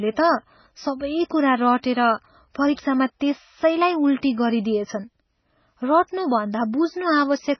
त सबै कुरा रटेर परीक्षामा त्यसैलाई उल्टी गरिदिएछन्। रट्नु भन्दा बुझ्नु आवश्यक